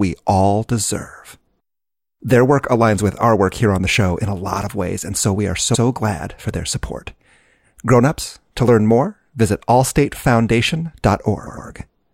we all deserve. Their work aligns with our work here on the show in a lot of ways, and so we are so glad for their support. Grown-ups, to learn more, visit allstatefoundation.org.